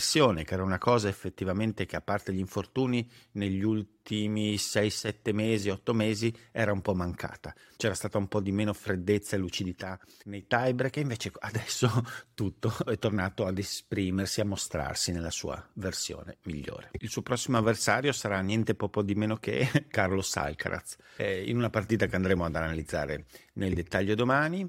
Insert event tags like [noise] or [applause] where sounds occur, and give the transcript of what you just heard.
pressione, che era una cosa effettivamente che a parte gli infortuni negli ultimi ultimi 6-7 mesi, 8 mesi era un po' mancata. C'era stata un po' di meno freddezza e lucidità nei tiebreak e invece adesso [laughs] tutto è tornato ad esprimersi, a mostrarsi nella sua versione migliore. Il suo prossimo avversario sarà niente poco di meno che [laughs] Carlos Alcaraz, in una partita che andremo ad analizzare nel dettaglio domani